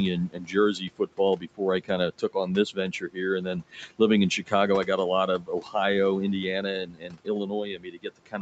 and, and Jersey football before I kind of took on this venture here, and then living in Chicago, I got a lot of Ohio, Indiana, and, and Illinois in me to get to kind of learn